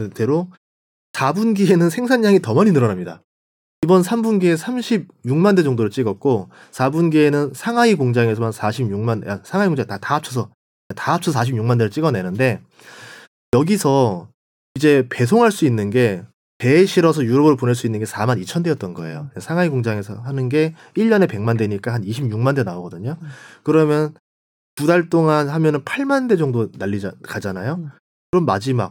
대로 4분기에는 생산량이 더 많이 늘어납니다. 이번 3분기에 36만 대 정도를 찍었고 4분기에는 상하이 공장에서만 46만 아, 상하이 공장 다, 다 합쳐서 예, 다 합쳐서 46만 대를 찍어내는데 여기서 이제 배송할 수 있는 게 배에 실어서 유럽을 보낼 수 있는 게 4만 2천 대였던 거예요. 상하이 공장에서 하는 게 1년에 100만 대니까 한 26만 대 나오거든요. 음. 그러면 두 달 동안 하면은 8만 대 정도 날리자 가잖아요. 음. 그럼 마지막